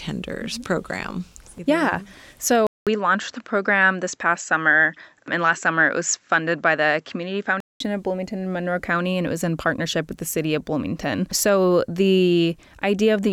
tenders program. Yeah. So we launched the program this past summer. And last summer, it was funded by the Community Foundation of Bloomington and Monroe County, and it was in partnership with the City of Bloomington. So, the idea of the